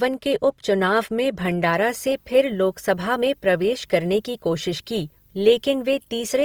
के उपचुनाव में भंडारा से फिर लोकसभा में प्रवेश करने की कोशिश की, लेकिन वे तीसरे